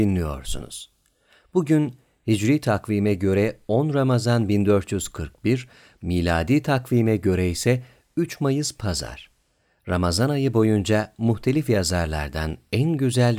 dinliyorsunuz. Bugün Hicri takvime göre 10 Ramazan 1441, miladi takvime göre ise 3 Mayıs Pazar. Ramazan ayı boyunca muhtelif yazarlardan en güzel